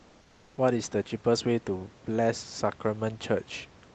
What IS The cheapest Way to Blessed Sacrament Church